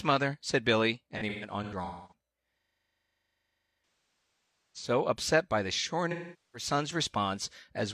mother, said Billy, and he went on drawing. so upset by the sureness son's response, as